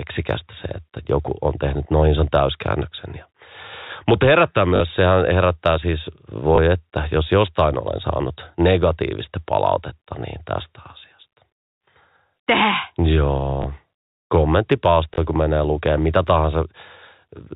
se, että joku on tehnyt noin sen täyskäännöksen. Ja. Mutta herättää myös, sehän herättää siis, voi että, jos jostain olen saanut negatiivista palautetta, niin tästä asiasta. Täh. Joo. Kommenttipaastoi, kun menee lukemaan, mitä tahansa,